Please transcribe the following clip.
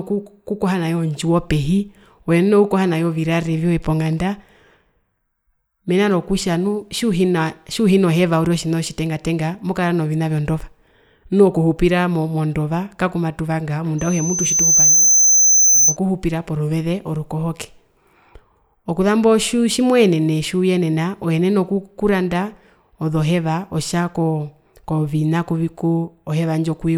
kukoha nayo ndjiwo pehi oenene okukoha nayovirare vyoye pongdanda mena rokutja nu tjiuhina tjiuhina oheva uriri otjina otjitenga tenga mokara novina vyondova nu okuhupira mondova kakumatuvanga omundu auhe mutu tjituhupa naituvanga okuhupira poruveze orukohoke, okuambo tjimoenene oenene okuranda ozoheva otja kovina oo oo oheva